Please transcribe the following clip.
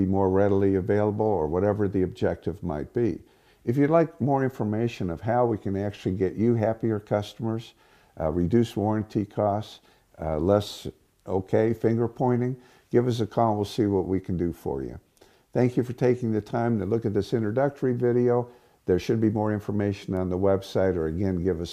more readily available, or whatever the objective might be. If you'd like more information of how we can actually get you happier customers, uh, reduce warranty costs, uh, less okay finger pointing, give us a call. We'll see what we can do for you. Thank you for taking the time to look at this introductory video. There should be more information on the website, or again, give us